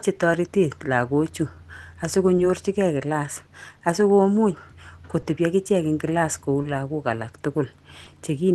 torotet logochu asikonyorchikei kilas asikomuch kotebi agichek kilas kou logok alak tugul